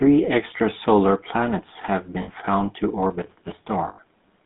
Three extrasolar planets have been found to orbit the star.